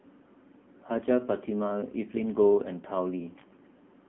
Hajjah Fatimah Evelyn Goh and Tao Li